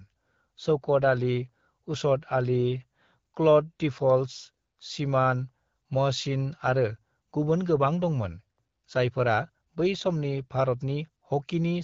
- शौकत आली, असद आली, क्लड डीफल्ट्स, सीमान, महसिन आरो गुबुन गोबां दंमोन, जायफोरा बै समनि भारतनि हकीनि